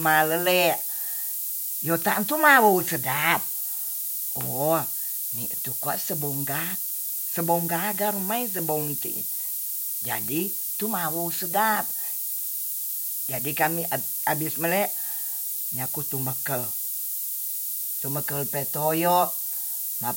malele yutatumawo sedap o ni tu kwa sebongka, sebong gaga mai mai sebong ti'i jadi tu mau sedap jadi kami abis mele nyaku tumbekel, tumbekel petoyo